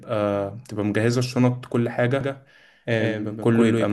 تبقى مجهزة الشنط كل حاجة آه، كله يبقى